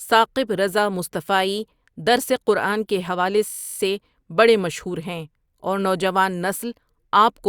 ثاقب رضا مصطفائی درس قرآن کے حوالے سے بڑے مشہور ہیں اور نوجوان نسل آپ کو